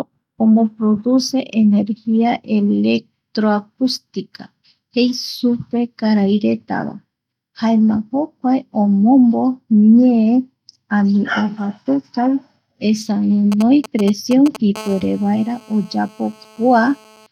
omoproduce energia electroacustica jei supe karairetava, jaema jokua omombo ñee ani ojapukai, esa guinoi presión ipuerevaera oyapo kua,